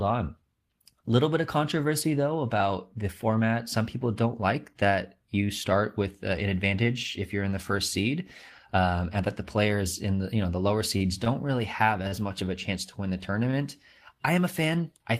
on Little bit of controversy though about the format. Some people don't like that you start with uh, an advantage if you're in the first seed. Um, and that the players in the you know the lower seeds don't really have as much of a chance to win the tournament. I am a fan. I